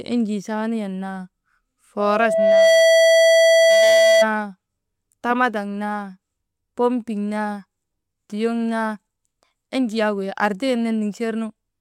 enjii saaniyen naa, fooroch naa, gulee naa, tamadak naa, pompik naa, tiyok naa, enjii yak wey ardiyen ner niŋsernu,